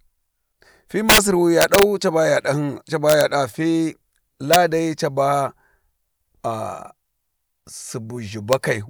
fi masir wi ya ɗau ca baya ɗa fi Ladai ca ba subu zhibakai